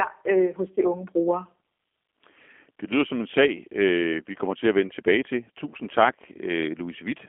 øh, hos de unge brugere. Det lyder som en sag, øh, vi kommer til at vende tilbage til. Tusind tak, øh, Louise Witt,